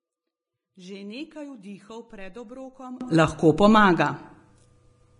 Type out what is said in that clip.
Že nekaj vdihov pred obrokom lahko pomaga!